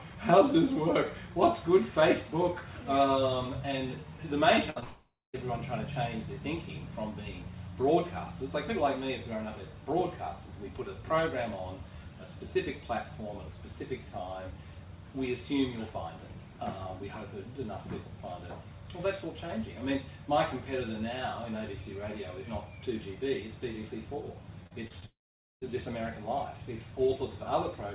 How's this work? What's good Facebook? Um, and the main challenge everyone trying to change their thinking from being broadcasters. Like people like me have grown up as broadcasters. We put a program on a specific platform at a specific time. We assume you'll find it. Uh, we hope that enough people find it. Well, that's all changing. I mean, my competitor now in ABC radio is not 2GB, it's BBC4. It's, This American Life. It's all sorts of other